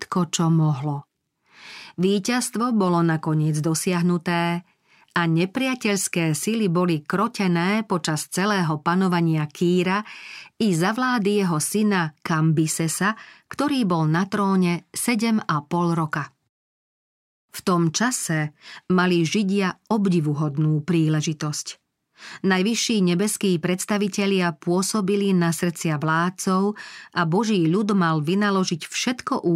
čo mohlo. Výťazstvo bolo nakoniec dosiahnuté a nepriateľské sily boli krotené počas celého panovania Kýra i za vlády jeho syna Kambisesa, ktorý bol na tróne 7,5 roka. V tom čase mali Židia obdivuhodnú príležitosť – Najvyšší nebeskí predstavitelia pôsobili na srdcia vládcov a Boží ľud mal vynaložiť všetko